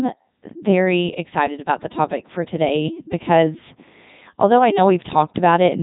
very excited about the topic for today because although I know we've talked about it in